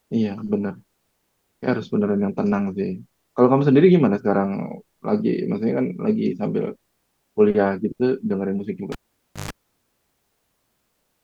iya bener Kayak harus beneran yang tenang sih kalau kamu sendiri gimana sekarang lagi maksudnya kan lagi sambil kuliah gitu dengerin musik juga